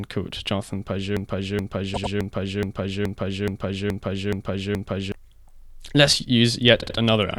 quote, Jonathan Pageau. Let's use yet another